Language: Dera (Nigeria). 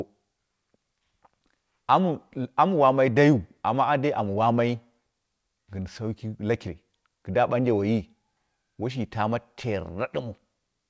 amu amu wamai dai wu ama ma dai amu wamai gɨn saudki sauki kida banje waiyi washi tama teera ɗim wu,